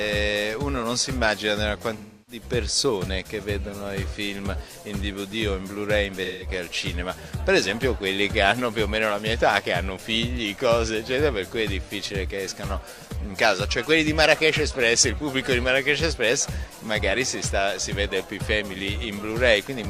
non si immagina la quantità persone che vedono i film in DVD o in Blu-ray invece che al cinema. Per esempio quelli che hanno più o meno la mia età, che hanno figli, cose eccetera, per cui è difficile che escano in casa. Cioè quelli di Marrakesh Express, il pubblico di Marrakesh Express magari si, sta, si vede più Family in Blu-ray, quindi